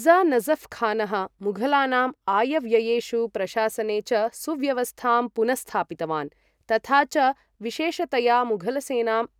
नजफ् खानः मुघलानाम् आयव्ययेषु प्रशासने च सुव्यवस्थां पुनस्स्थापितवान् तथा च विशेषतया मुघलसेनां